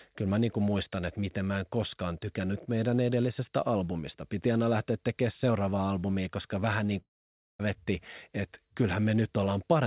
kyllä mä niin kuin muistan, että miten mä en koskaan tykännyt meidän edellisestä albumista. Piti aina lähteä tekemään seuraavaa albumia, koska vähän niin hävetti, että kyllähän me nyt ollaan